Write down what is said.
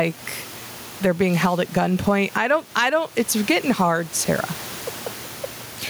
like they're being held at gunpoint, I don't. I don't. It's getting hard, Sarah.